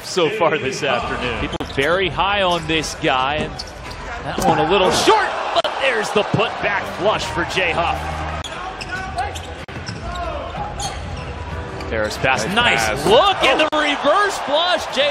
so far this afternoon. People very high on this guy. and That one a little short, but there's the putback flush for Jay Huff. Paris pass. Nice, pass. look oh. the reverse flush. Jay